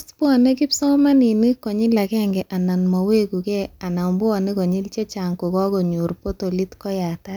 bwanee kipsomanink konyli ageng ak mawekuke anan bane konyil chechang kokakonyor portolit koyatat